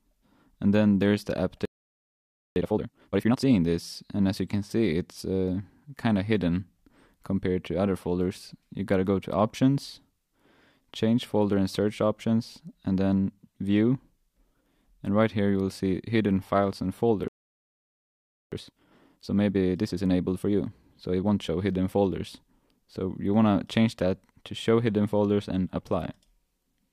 and then there's the app data folder. But if you're not seeing this, and as you can see it's uh, kinda hidden compared to other folders, you gotta go to options, change folder and search options, and then view and right here you will see hidden files and folders. So maybe this is enabled for you. So it won't show hidden folders. So you want to change that to show hidden folders and apply.